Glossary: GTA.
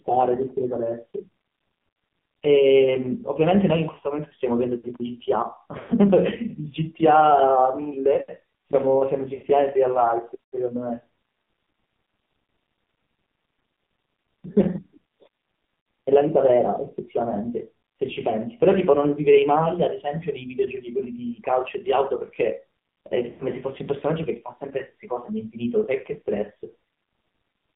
tutte le palestre. E mh, ovviamente noi in questo momento stiamo vivendo tipo GTA, il GTA 1000, siamo, siamo GTA e T A Live, secondo me. È la vita vera, effettivamente, se ci pensi. Però tipo non vivrei mai, ad esempio, nei videogiochi quelli di calcio e di auto, perché è come se fossi un personaggio che ti fa sempre le stesse cose all'infinito, sai che stress.